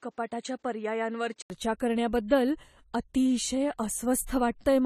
कपाटाच्या पर्यायांवर चर्चा करण्याबद्दल अतिशय अस्वस्थ वाटतंय